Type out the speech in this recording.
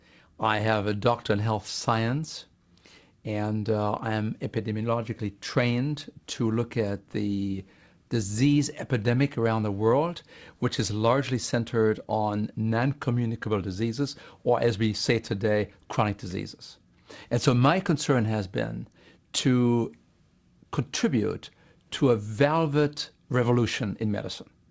I have a doctorate in health science, and uh, I am epidemiologically trained to look at the disease epidemic around the world, which is largely centered on non communicable diseases, or as we say today, chronic diseases. And so my concern has been to contribute to a velvet revolution in medicine.